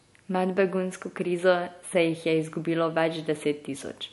Med begunsko krizo se jih je izgubilo več deset tisoč.